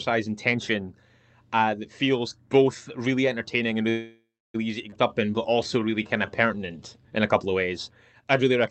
exercise in tension, uh, that feels both really entertaining and really easy to up in, but also really kind of pertinent in a couple of ways. I'd really